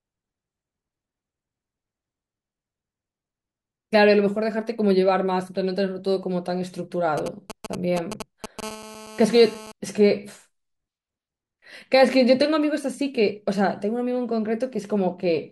Claro, y a lo mejor dejarte como llevar más, en no tenerlo todo como tan estructurado también. Que es que yo, es que, que es que yo tengo amigos así que, o sea, tengo un amigo en concreto que es como que.